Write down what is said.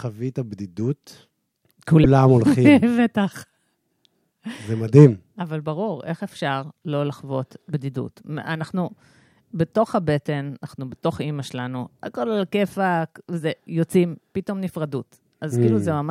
חווית בדידות, כולם. כולם הולכים. בטח. זה מדהים. אבל ברור, איך אפשר לא לחוות בדידות? אנחנו בתוך הבטן, אנחנו בתוך אימא שלנו, הכל על הכיפאק, יוצאים, פתאום נפרדות. אז כאילו mm. כאילו זה ממש